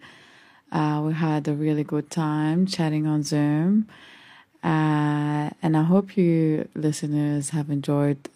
Uh, we had a really good time chatting on Zoom. Uh, and I hope you listeners have enjoyed